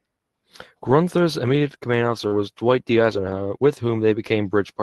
Gruenther's immediate commanding officer was Dwight D. Eisenhower with whom they became bridge